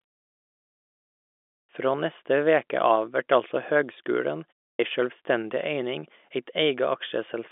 Frå neste veke av vert altså høgskulen ei sjølvstendig eining, eit eige aksjeselskap